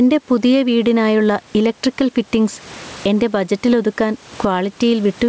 എന്‍റെ പുതിയ വീടിനായുള്ള ഇലക്ട്രിക്കൽ ഫിറ്റിംഗ്സ് എന്‍റെ ബജറ്റിൽ ഒതുക്കാൻ ക്വാളിറ്റിയിൽ